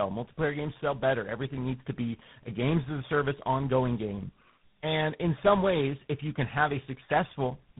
multiplayer games sell better. Everything needs to be a games as a service ongoing game. And in some ways, if you can have a successful